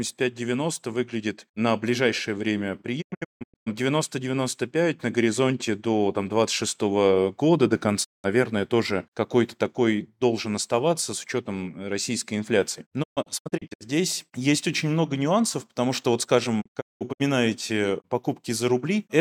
85-90 выглядит на на ближайшее время приемлемым. Там 90-95 на горизонте до там, 26 года, до конца, наверное, тоже какой-то такой должен оставаться с учетом российской инфляции. Но смотрите, здесь есть очень много нюансов, потому что, вот скажем, как вы упоминаете, покупки за рубли,